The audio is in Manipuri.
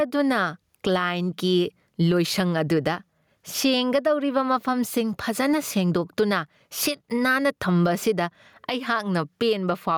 ꯑꯗꯨꯅ ꯀ꯭ꯂꯥꯌꯦꯟꯠꯀꯤ ꯂꯣꯏꯁꯪ ꯑꯗꯨꯗ ꯁꯦꯡꯒꯗꯧꯔꯤꯕ ꯃꯐꯝꯁꯤꯡ ꯐꯖꯅ ꯁꯤꯟꯗꯣꯛꯇꯨꯅ ꯁꯤꯠ ꯅꯥꯟꯅ ꯊꯝꯕ ꯑꯁꯤꯗ ꯑꯩꯍꯥꯛꯅ ꯄꯦꯟꯕ